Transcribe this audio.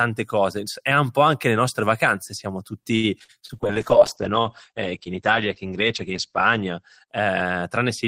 tante cose, è un po' anche le nostre vacanze, siamo tutti su quelle coste, no? Eh, chi in Italia, che in Grecia, che in Spagna, eh, tranne